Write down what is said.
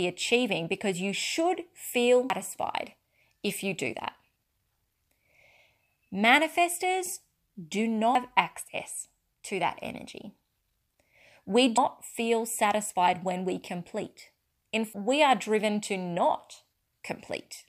achieving because you should feel satisfied if you do that. Manifestors do not have access to that energy. We do not feel satisfied when we complete. In we are driven to not complete.